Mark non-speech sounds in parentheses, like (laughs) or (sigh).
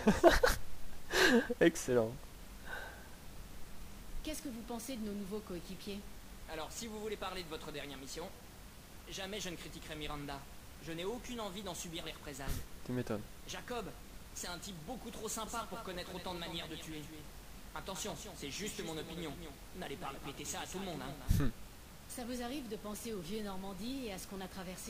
boss. (laughs) Excellent. Qu'est-ce que vous pensez de nos nouveaux coéquipiers Alors, si vous voulez parler de votre dernière mission, jamais je ne critiquerai Miranda. Je n'ai aucune envie d'en subir les représailles. Tu m'étonnes. Jacob, c'est un type beaucoup trop sympa pour connaître autant de manières de tuer. Attention, c'est juste mon opinion. N'allez pas répéter ça à tout le monde, hein. Hum. ça vous arrive de penser au vieux Normandie et à ce qu'on a traversé